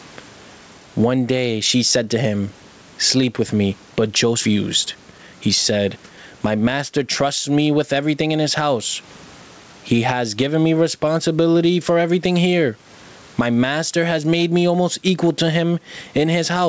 One day she said to him, Sleep with me, but Joseph refused. He said, My master trusts me with everything in his house. He has given me responsibility for everything here. My master has made me almost equal to him in his